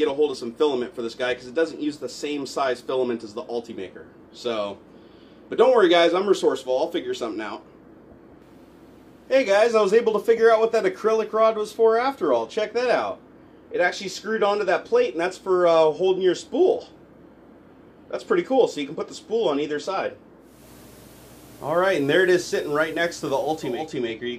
get a hold of some filament for this guy because it doesn't use the same size filament as the Ultimaker. So, but don't worry guys, I'm resourceful. I'll figure something out. Hey guys, I was able to figure out what that acrylic rod was for after all. Check that out. It actually screwed onto that plate and that's for uh, holding your spool. That's pretty cool. So you can put the spool on either side. All right, and there it is sitting right next to the Ultimaker. You